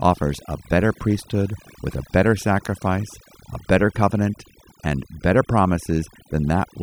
offers a better priesthood with a better sacrifice, a better covenant, and better promises than that